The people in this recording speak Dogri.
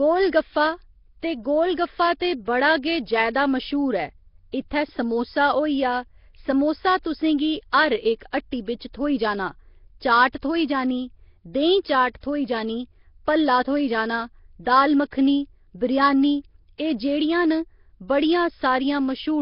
गोल गफ्फा ते गोल गफ्फा ते बड़ा गै जैदा मश्हूर ऐ इत्थै समोसा होइया समोसा तुसेंगी हर इक हट्टी बिच्च थ्होई जाना चाट थ्होई जानी, देहीं चाट थ्होई जानी, भल्ला थ्होई जाना, दाल मक्खनी, बिरयानी एह जेह्‌ड़ियां न बड़ियां सारियां मश्हूर